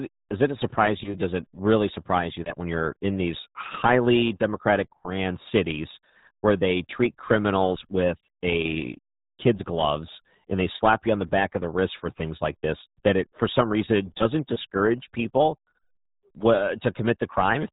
it is it a surprise you? Does it really surprise you that when you're in these highly democratic grand cities where they treat criminals with a kids' gloves and they slap you on the back of the wrist for things like this, that it, for some reason, it doesn't discourage people to commit the crime if